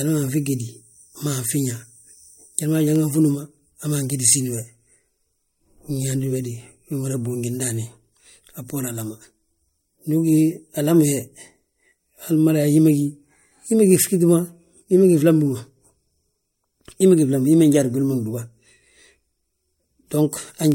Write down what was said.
naman fi gédi. Aman fi ñaa, njali ma a jangan fi núma, aman gédi síni we, inyaandi we de we mada boonji ndaani, a bboorla alama; Ndu ugí alami he, hal mada yaa hímee gí, hí mee gí ffiti ma, he mee gí flambi ma, hi mee gí flambi ma, hi mee njari gwili ma gdúba. Dong anjari